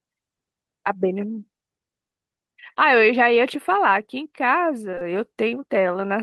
Abelha. não- Ah, eu já ia te falar, aqui em casa eu tenho tela